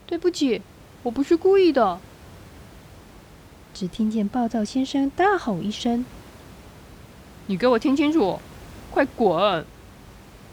对不起，我不是故意的。”只听见暴躁先生大吼一声：“你给我听清楚，快滚